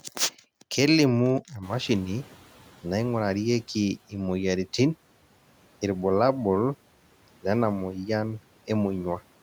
kelimu emashini naingurarieki imoyiaritin irbulabol lena moyian emonyua